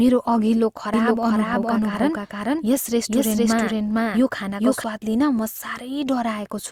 मेरो अघिल्लो खराब अनुभवका कारण यस रेस्टुरेन्टमा यो खानाको स्वाद लिन म साह्रै डराएको छु।